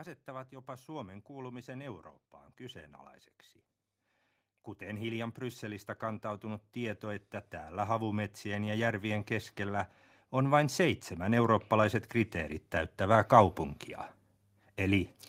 asettavat jopa Suomen kuulumisen Eurooppaan kyseenalaiseksi. Kuten hiljan Brysselistä kantautunut tieto, että täällä havumetsien ja järvien keskellä on vain seitsemän eurooppalaiset kriteerit täyttävää kaupunkia. Eli